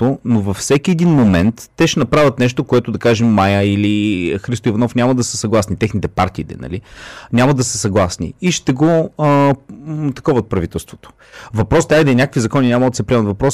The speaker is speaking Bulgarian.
но във всеки един момент те ще направят нещо, което да кажем Майя или Христо Иванов няма да са съгласни, техните партии, нали? Няма да са съгласни и ще го а, такова от правителството. Въпросът е, айде, някакви закони няма да се приемат въпроса,